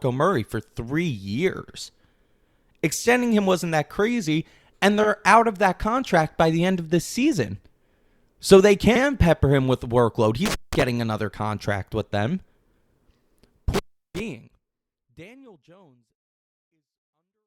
Murray for three years. Extending him wasn't that crazy, and they're out of that contract by the end of this season. So they can pepper him with the workload. He's getting another contract with them. being, Daniel Jones is